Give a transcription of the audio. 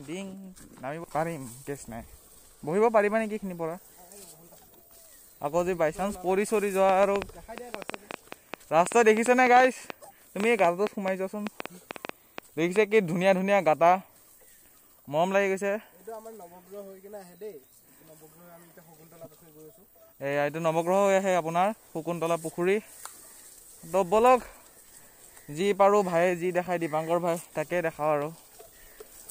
ding নামিব পাৰিম cash নাই বহিব পাৰিবা নেকি পৰা আকৌ যদি চান্স পৰি চৰি যোৱা আৰু ৰাস্তা দেখিছেনে গাইজ তুমি এই গাঁতাটোত সোমাই যোৱাচোন দেখিছে কি ধুনীয়া ধুনীয়া গাঁতা মৰম লাগি গৈছে এয়া এইটো নৱগ্ৰহ হৈ আহে আপোনাৰ শকুন্তলা পুখুৰী দব্বলক যি পাৰোঁ ভায়ে যি দেখায় দীপাংকৰ ভাই তাকে দেখাওঁ আৰু